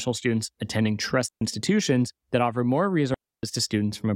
students attending trusted institutions that offer more resources to students from